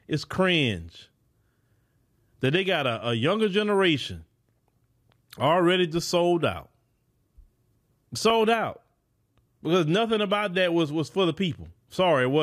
It's cringe that they got a, a younger generation already just sold out, sold out, because nothing about that was was for the people. Sorry, it